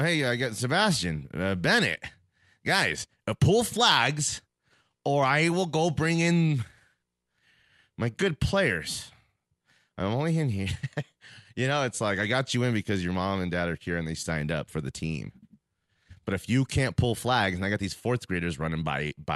hey, I got Sebastian, uh, Bennett, guys, uh, pull flags or I will go bring in my good players. I'm only in here. you know, it's like, I got you in because your mom and dad are here and they signed up for the team. But if you can't pull flags and I got these fourth graders running by, by